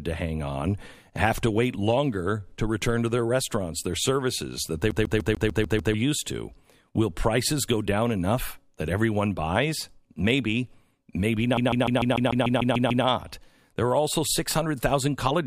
to hang on have to wait longer to return to their restaurants, their services that they used to. Will prices go down enough that everyone buys? Maybe, maybe not. There are also 600,000 college